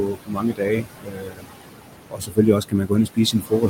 på, på mange dage. Øh, og selvfølgelig også kan man gå ind og spise sin frokost i og